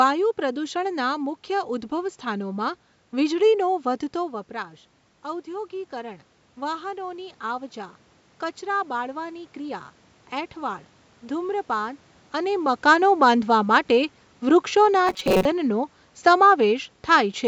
વાયુ પ્રદૂષણના મુખ્ય ઉદ્ભવસ્થાનોમાં વીજળીનો વધતો વપરાશ, ઔદ્યોગીકરણ, વાહનોની આવ જા, કચરા બાળવાની ક્રિયા, એઠવાડ, ધૂમ્રપાન અને મકાનો બાંધવા માટે વૃક્ષોના છેદનનો સમાવેશ થાય